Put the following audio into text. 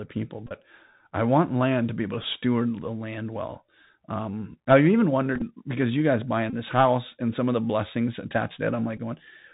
people, but I want land to be able to steward the land well. Um, I've even wondered because you guys buying this house and some of the blessings attached to it, I'm like going,